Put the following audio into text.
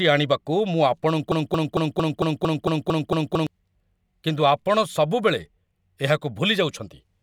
ଆଣିବାକୁ ମୁଁ ଆପଣଙ୍କୁ କିନ୍ତୁ ଆପଣ ସବୁବେଳେ ଏହାକୁ ଭୁଲି ଯାଉଛନ୍ତି,